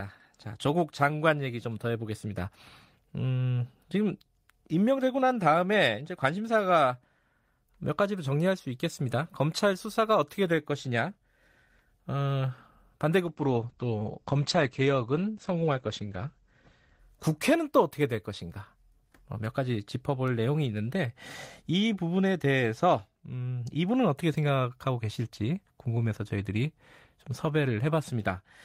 자, 조국 장관 얘기 좀 더 해보겠습니다. 음, 지금 임명되고 난 다음에 이제 관심사가 몇 가지로 정리할 수 있겠습니다. 검찰 수사가 어떻게 될 것이냐, 어, 반대급부로 또 검찰 개혁은 성공할 것인가, 국회는 또 어떻게 될 것인가, 어, 몇 가지 짚어볼 내용이 있는데 이 부분에 대해서 음, 이분은 어떻게 생각하고 계실지 궁금해서 저희들이 좀 섭외를 해봤습니다.